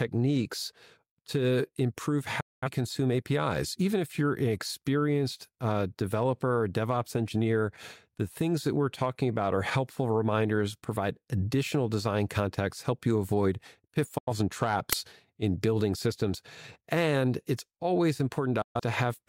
techniques to improve how consume APIs. Even if you're an experienced uh, developer or DevOps engineer, the things that we're talking about are helpful reminders, provide additional design context, help you avoid pitfalls and traps in building systems. And it's always important to to have